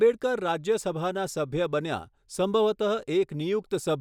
આંબેડકર રાજ્યસભાના સભ્ય બન્યા, સંભવતઃ એક નિયુક્ત